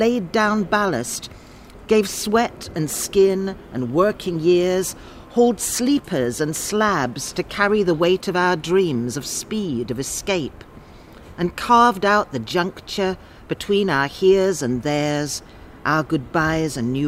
laid down ballast, gave sweat and skin and working years, hauled sleepers and slabs to carry the weight of our dreams of speed, of escape and carved out the juncture between our here's and theirs, our goodbyes and new